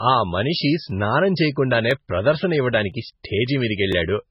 ఆ మనిషి స్నానం చేయకుండానే ప్రదర్శన ఇవ్వడానికి స్టేజి మీదికెళ్లాడు.